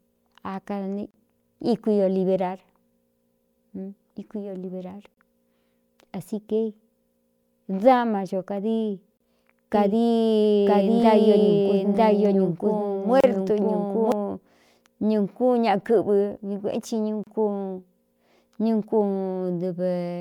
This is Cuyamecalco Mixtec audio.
á kane íku io liberar íku io liberar asī ke dáma ño kādi kadi ntaio ñūkuun muértu ññūꞌ kúun ñaꞌa kɨꞌvɨ vi kuéꞌen tsi ññu kú ɨv.